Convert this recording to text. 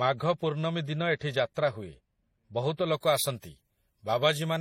ମାଘ ପୂର୍ଣ୍ଣମୀ ଦିନ ଏଠି ଯାତ୍ରା ହୁଏ । ବହୁତ ଲୋକ ଆସନ୍ତି, ବାବାଜୀ ମାନେ